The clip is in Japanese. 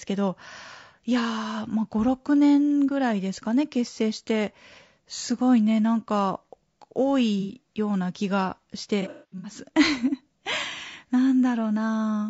けどいやー、まあ、56年ぐらいですかね結成してすごいねなんか多いような気がしております。なんだろうな